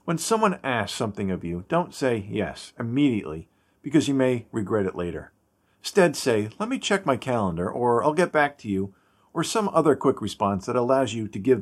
When someone asks something of you, don't say yes immediately because you may regret it later. Instead, say, let me check my calendar, or I'll get back to you, or some other quick response that allows you to give